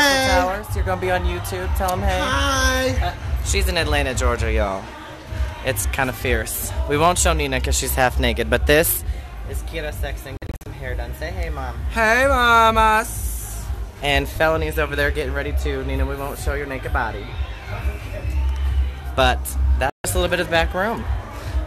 Crystal Towers. You're going to be on YouTube. Tell them hey. Hi. Uh, she's in Atlanta, Georgia, y'all. It's kind of fierce. We won't show Nina because she's half naked, but this is Kira Sexton getting some hair done. Say hey, Mom. Hey, Mamas. And Felony's over there getting ready too. Nina, we won't show your naked body. But that's just a little bit of the back room.